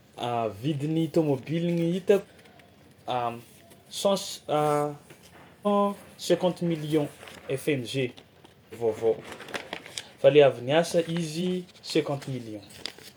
Vidin'ny tômbôbiliny hitako cent s- cent cinquante millions fmg vaovao fa le avy niasa izy cinquante millions.